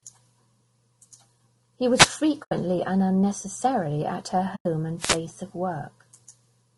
He was frequently, and unnecessarily, at her home and place of work.